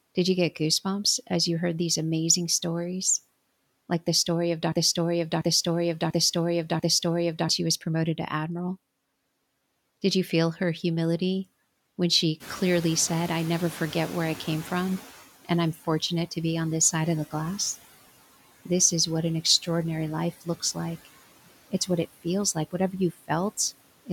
Did you get goosebumps as you heard these amazing stories? Like the story of Dr. she was promoted to admiral? Did you feel her humility when she clearly said, I never forget where I came from, and I'm fortunate to be on this side of the glass? This is what an extraordinary life looks like. It's what it feels like. Whatever you felt,